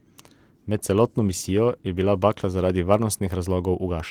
Med celotno misijo je bila bakla zaradi varnostnih razlogov ugašena.